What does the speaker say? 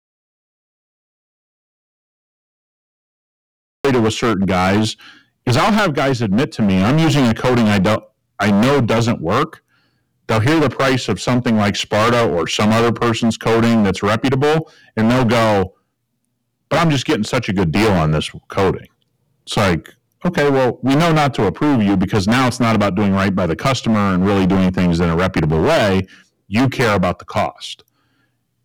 come frustrated with certain guys is I'll have guys admit to me I'm using a coating I do, not I know doesn't work. They'll hear the price of something like Sparta or some other person's coating that's reputable, and they'll go, "But I'm just getting such a good deal on this coating." It's like, okay, well, we know not to approve you because now it's not about doing right by the customer and really doing things in a reputable way. You care about the cost.